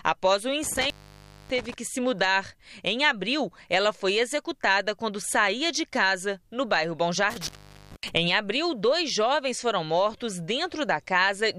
Após o incêndio, que se mudar. Em abril, ela foi executada quando saía de casa no bairro Bom Jardim. Em abril, dois jovens foram mortos dentro da casa